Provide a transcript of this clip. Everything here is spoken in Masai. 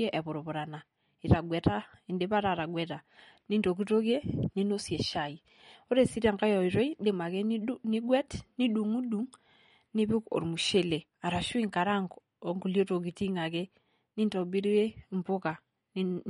epurupurana, itagueta, idipa taa atagueta, nintokitokie, ninosie shai. Ore si tenkae oitoi, idim ake nidung' niguet, nidung'dung, nipik ormushele. Arashu inkarank onkulie tokiting ake. Nintobirie impuka.